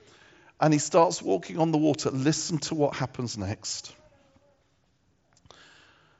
and he starts walking on the water. Listen to what happens next.